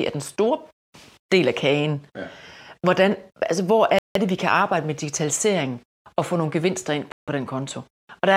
er den store del af kagen. Ja hvordan, altså, hvor er det, vi kan arbejde med digitalisering og få nogle gevinster ind på den konto. Og der er